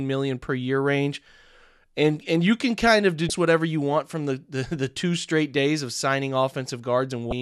million per year range. And and you can kind of deduce whatever you want from the, the, the two straight days of signing offensive guards and means